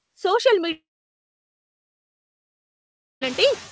social విసిగిపోయానంటే,